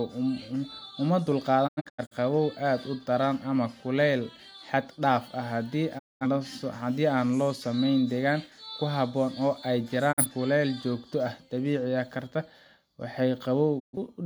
uma dulqaadan karaan qabow aad u daran ama kulayl xad dhaaf ah. Haddii aan loo samayn deegaanka ku habboon oo ay ku jiraan kulayl joogto ah, waxaa dhici karta inay qabow u